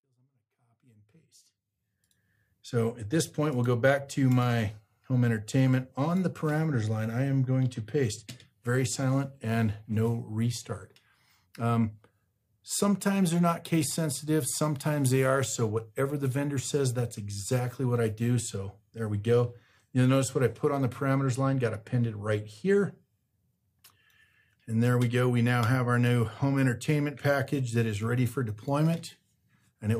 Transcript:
skills, I'm going to copy and paste. So at this point, we'll go back to my home entertainment. On the parameters line, I am going to paste very silent and no restart. Um, Sometimes they're not case sensitive, sometimes they are. So, whatever the vendor says, that's exactly what I do. So, there we go. You'll notice what I put on the parameters line, got appended right here. And there we go. We now have our new home entertainment package that is ready for deployment and it